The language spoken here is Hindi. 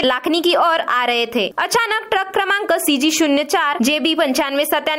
लाखनी की ओर आ रहे थे अचानक ट्रक क्रमांक सी जी शून्य चार जे बी पंचानवे सत्यानवे